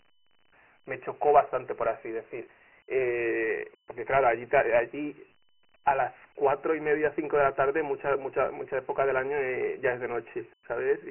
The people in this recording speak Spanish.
me chocó bastante, por así decir. Eh, porque claro, allí, te- allí a las cuatro y media, cinco de la tarde, mucha, mucha, mucha época del año eh, ya es de noche, ¿sabes?